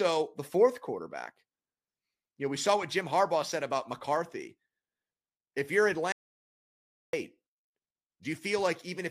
also the fourth quarterback. You know, we saw what Jim Harbaugh said about McCarthy. If you're Atlanta, eight? Do you feel like even if